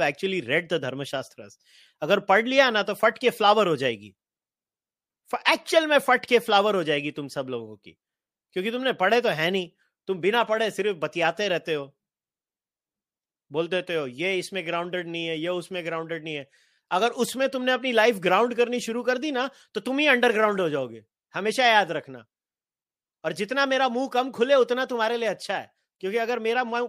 actually read the Dharma Shastras. अगर पढ़ लिया ना तो फट के फ्लावर हो जाएगी एक्चुअल में फट के फ्लावर हो जाएगी तुम सब लोगों की क्योंकि तुमने पढ़े तो है नहीं तुम बिना पढ़े सिर्फ बतियाते रहते हो बोल देते हो ये इसमें ग्राउंडेड नहीं है ये उसमें ग्राउंडेड नहीं है अगर उसमें तुमने अपनी लाइफ ग्राउंड करनी शुरू कर दी ना तो तुम ही अंडरग्राउंड हो जाओगे हमेशा याद रखना और जितना मेरा मुंह कम खुले उतना तुम्हारे लिए अच्छा है क्योंकि अगर मेरा मुंह